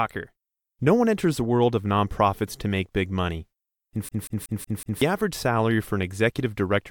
Shocker. No one enters the world of nonprofits to make big money. In average salary for an executive director